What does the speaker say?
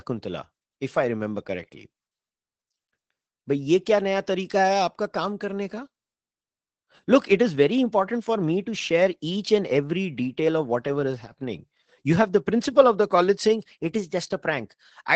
Shakuntala if I remember correctly भाई ये क्या नया तरीका है आपका काम करने का look it is very important for me to share each and every detail of whatever is happening you have the principal of the college saying it is just a prank i